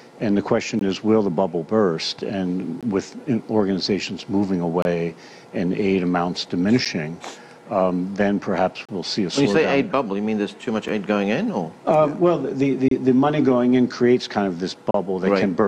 and the question is, will the bubble burst? And with organizations moving away and aid amounts diminishing, um, then perhaps we'll see a slowdown. When you say aid bubble, you mean there's too much aid going in, or? Uh, well, the, the, the, money going in creates kind of this bubble that right. can